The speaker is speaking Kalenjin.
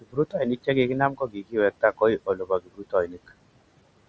Kiprutoinik che kiginam ko kigiwekta gaoi olepo kiprutoinik.